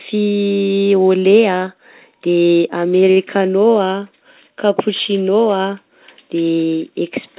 kafy au lait, de americanao a, capuccinao a, de